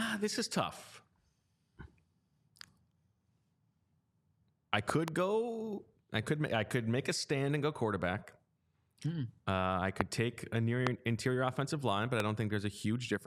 Ah, this is tough. I could go. I could. I could make a stand and go quarterback. Mm. Uh, I could take a near interior offensive line, but I don't think there's a huge difference